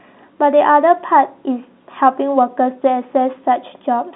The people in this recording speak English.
but the other part is helping workers to access such jobs